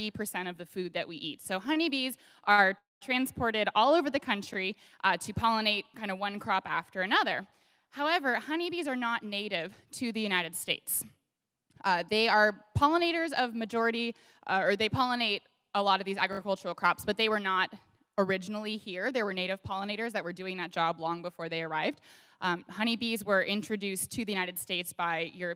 30% of the food that we eat. So, honeybees are transported all over the country uh, to pollinate kind of one crop after another. However, honeybees are not native to the United States. Uh, they are pollinators of majority, uh, or they pollinate a lot of these agricultural crops, but they were not originally here. There were native pollinators that were doing that job long before they arrived. Um, honeybees were introduced to the United States by